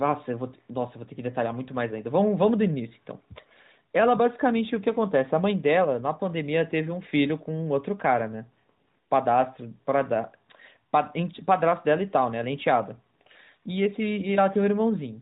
nossa, eu vou ter, nossa, eu vou ter que detalhar muito mais ainda. Vamos, vamos do início, então. Ela, basicamente, o que acontece? A mãe dela, na pandemia, teve um filho com outro cara, né? Padastro, parada, pa- ente- padrasto dela e tal, né? Ela é enteada. E esse e ela tem um irmãozinho.